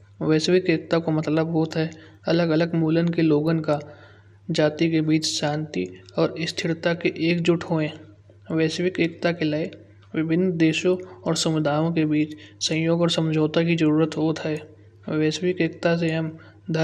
वैसे मतलब होता है। अलग अलगमूल्यन के लोगों का जाति के बीच शांति और स्थिरता के एकजुट हुए वैश्विकता के लए। विभिन्न देशों और समुदायों के बीच सहयोग और समझौता की जरूरत होत है। वैश्विकता से हम